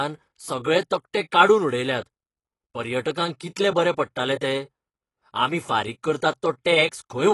सगळे तकटे काडून उडयल्यात. पर्यटकांक कितले बरे पडटाले ते. आमी फारीक करतात तो टॅक्स खंय